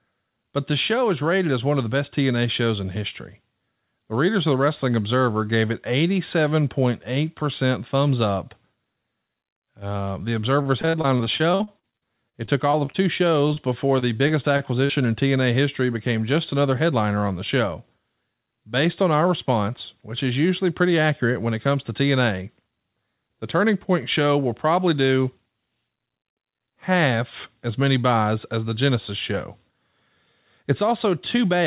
But the show is rated as one of the best TNA shows in history. The readers of the Wrestling Observer gave it 87.8% thumbs up. Uh, the Observer's headline of the show it took all of two shows before the biggest acquisition in TNA history became just another headliner on the show. Based on our response, which is usually pretty accurate when it comes to TNA, the Turning Point show will probably do half as many buys as the Genesis show. It's also too